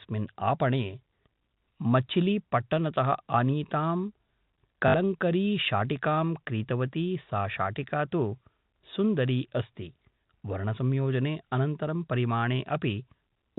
आपणे मछिलीपट्टनतः आनीतां कलंकरीशाटिकां क्रीतवती सा शाटिका तु सुन्दरी अस्ति वर्णसंयोजने अनन्तरं परिमाणे अपि